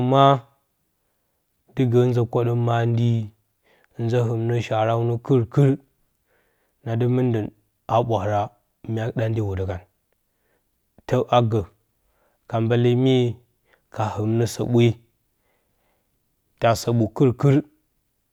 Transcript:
ma dɨgə nzə koɗə mandyi, nzə hɨmnə sharawnə kɨr kɨr, sə agə ka nadɨ mmɨn dən, a ɓwaara, mya ɗa ndye wetə kan, tə a gə ka mbaalye mye ka hɨmnə səɓwe, ta səɓwo kɨrkɨr